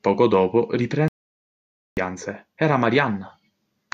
poco dopo, riprende sembianze: era Marianna!